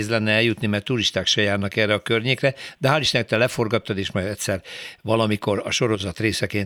lenne eljutni, mert turisták se járnak erre a környékre, de hál' Istennek te leforgattad, és majd egyszer valamikor a sorozat részeként